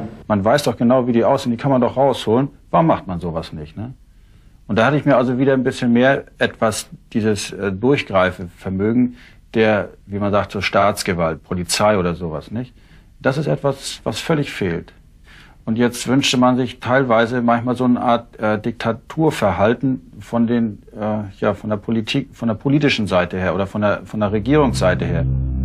Man weiß doch genau, wie die aussehen, die kann man doch rausholen. Warum macht man sowas nicht? Ne? Und da hatte ich mir also wieder ein bisschen mehr etwas, dieses äh, Durchgreifevermögen der, wie man sagt, zur so Staatsgewalt, Polizei oder sowas, nicht? Das ist etwas, was völlig fehlt. Und jetzt wünschte man sich teilweise manchmal so eine Art äh, Diktaturverhalten von, den, äh, ja, von, der Politik, von der politischen Seite her oder von der, von der Regierungsseite her.